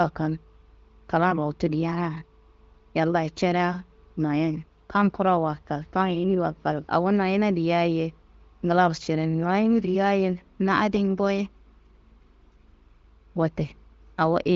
kal, klan ruwutu diya yalla cerea noyen, kam kurawa kal, kam woliwa kal, awo noyina diya ye nglaro cirin, noyini diya ye na adin boye. Wote awo